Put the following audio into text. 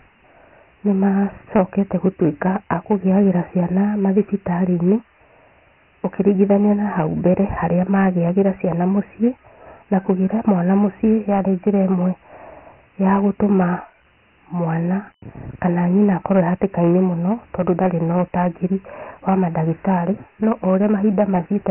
nĩmacokete gũtuĩka a kũgĩagĩra ciana mathibiraĩ-inĩ, ũkĩringithania na hau mbere harĩa magĩagĩra ciana mũciĩ, na kũgĩra mwana mũciĩ yarĩ njĩra ĩmwe ya gũtũma mwana kana nyina akorwo ee hatĩka-inĩ mũno, tondũ ndarĩ na ũtangĩri wa madagĩtarĩ no o ũrĩa mahinda mathiĩte